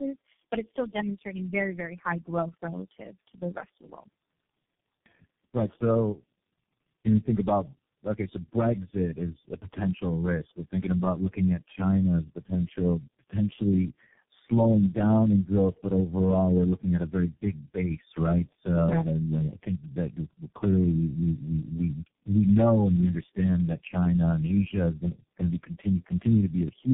but it's still demonstrating very, very high growth relative to the rest of the world. Right. So, you know, we think about okay, so Brexit is a potential risk. We're thinking about looking at China's potential, potentially slowing down in growth, but overall we're looking at a very big base, right? So that, I think that, clearly we we we we we know and we understand that China and Asia is going to be continue continue to be a huge